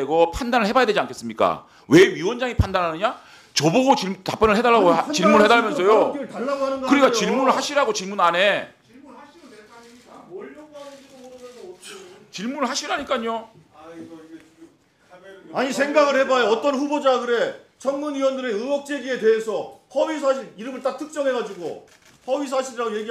되고 판단을 해봐야 되지 않겠습니까? 왜 위원장이 판단하느냐? 저보고 질, 답변을 해달라고 아니, 질문을 해달면서요. 그러니까 아니에요. 질문을 하시라고 질문 안 해. 질문을 하시라니까요. 아니 생각을 해봐요. 어떤 후보자 그래 청문위원들의 의혹 제기에 대해서 허위 사실 이름을 딱 특정해가지고 허위 사실이라고 얘기하는